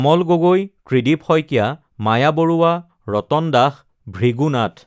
Kamal Gogoi, Tridip Saikia, Maya Baruah, Ratan Das, Bhrigu Nath